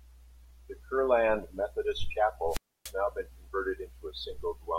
The Curland Methodist Chapel now been converted into a single